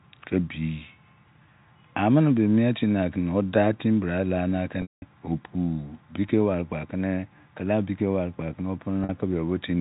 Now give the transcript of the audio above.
ki biyi a mini be mie timi na kini wo day timi bra la ni aki opu bike mari kpo aki ni kala bike wari kpo aki o pri a kini o opri bio